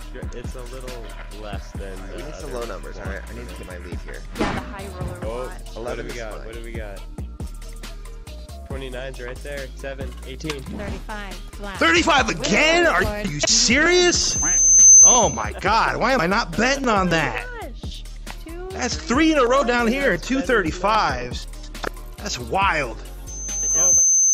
it's a little less than. we need some low numbers, alright? I need to get my lead here. Yeah, the high roller oh, watch. 11 what do we got? Fine. What do we got? 29's right there. 7, 18. 35. 35 again? Are you serious? oh my god, why am I not betting on that? That's three in a row down here at 235. That's wild. Oh my